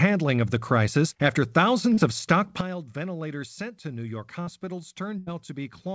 handling of the crisis after thousands of stockpiled ventilators sent to New York hospitals turned out to be claw